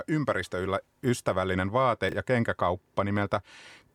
ystävällinen vaate- ja kenkäkauppa nimeltä